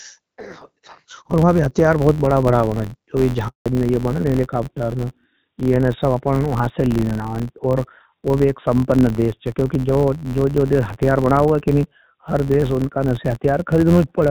और वहाँ भी हत्यार बहुत बड़ा बड़ा बना जो जहाई ने ये बना नेले कावटार ना। ये ने सब अपने वहाँ से लिना ना और वो भी एक संपन्न देश चे। क्योंकि जो देश हत्यार बनाओगा क हत्यार खरिदनोज़ पड़ागा।